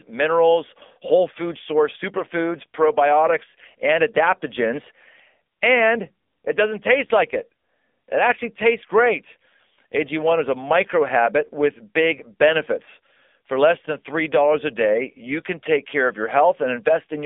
minerals, whole food source superfoods, probiotics, and adaptogens. And it doesn't taste like it. It actually tastes great. AG1 is a micro habit with big benefits. For less than $3 a day, you can take care of your health and invest in